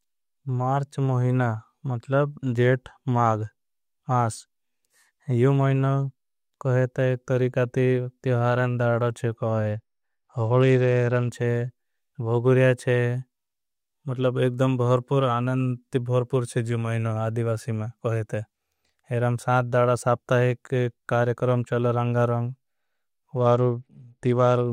मार्च महीना मतलब जेठ माग मास मुहिना कोहेता। एक तरीकाते त्योहारन दाड़ा चे कोहाई रे रम चे भोगुर्या। चे मतलब एकदम भौरपूर आनंद ती भौरपूर चे जो मुहिना आदिवासी में कोहेते दाड़ा साप्ता एक कारेकरम चल। रंगा रंग वारु तीवार